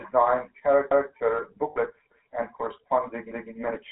designed character booklets and corresponding miniature.